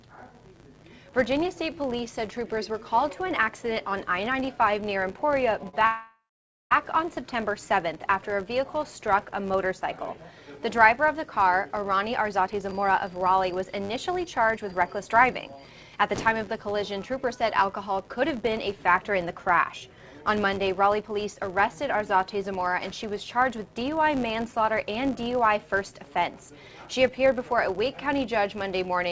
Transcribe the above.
Virginia State Police said troopers were called to an accident on I 95 near Emporia back on September 7th after a vehicle struck a motorcycle. The driver of the car, Arani Arzate Zamora of Raleigh, was initially charged with reckless driving. At the time of the collision, troopers said alcohol could have been a factor in the crash. On Monday, Raleigh police arrested Arzate Zamora and she was charged with DUI manslaughter and DUI first offense. She appeared before a Wake County judge Monday morning